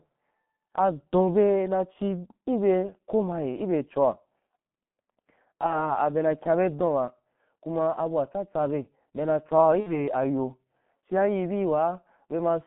adon be na chi ki he komaye ibe choa, a be na kgan be ba kuma abua tsatsa be be na tsau ibe ayo chia yii bii wa bema